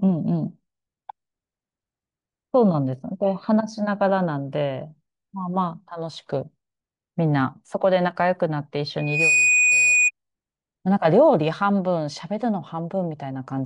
うんうん。そうなんです。で、話しながらなんで、まあまあ、楽しく、みんな、そこで仲良くなって一緒に料理して、なんか料理半分、喋るの半分みたいな感